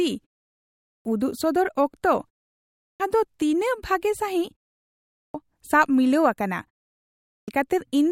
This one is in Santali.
ᱩᱫᱩᱜ ᱥᱚᱫᱚᱨ ᱚᱠᱛᱚ ᱫᱚ ᱛᱤᱱᱟᱹᱜ ᱵᱷᱟᱜᱮ ᱥᱟᱹᱦᱤᱡ ᱥᱟᱣᱮ ᱢᱤᱞᱟᱹᱣ ᱟᱠᱟᱱᱟ ᱠᱟᱛᱮᱫ ᱤᱧ